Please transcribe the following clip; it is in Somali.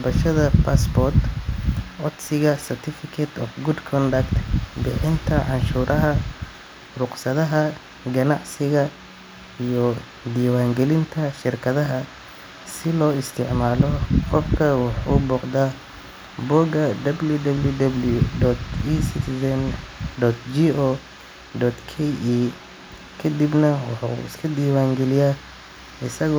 dalbashadha passport codsiga certificate of good conduct bixinta cashuradhaha ruqsadhaha ganacsiga iyo diiban gilinta shirkadhaha si lo isticmalo habka lobuxda booka www.c citizen.go.ke kadibna waxu iska diiban giliya asago